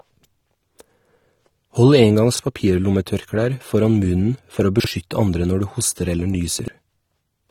Hold engangs papirlommetørklær foran munnen for å beskytte andre når du hoster eller nyser.